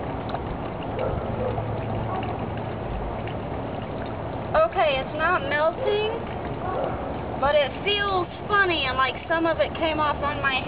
Okay, it's not melting, but it feels funny and like some of it came off on my